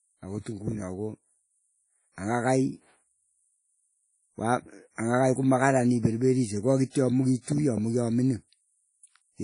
akot inguno koo ang'akai komakaran iperperishe koakityo amuu kituyo amuu kiamining.